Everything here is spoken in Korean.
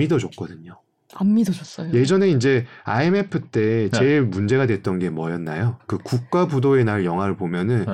믿어줬거든요. 안 믿어줬어요. 예전에 이제 IMF 때 네. 제일 문제가 됐던 게 뭐였나요? 그 국가 부도의 날 영화를 보면은